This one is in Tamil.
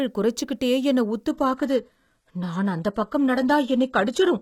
குறைச்சுக்கிட்டே என்னை உத்துப் பாக்குது. நான் அந்தப் பக்கம் நடந்தா என்னைக் கடிச்சுரும்.